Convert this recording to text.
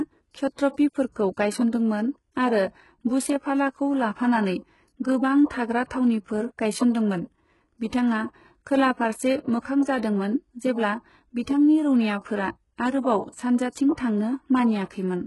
क्षत्रपिफोरखौ गायसनदोंमोन, आरो बुसेफालाखौ लाफानानै गोबां थाग्रा थावनिफोर गायसनदोंमोन, बिथाङा खोला फारसे मोखां जादोंमोन जेब्ला बिथांनि रौनियाफोरा आरोबाव सानजाथिं थांनो मानियाखैमोन।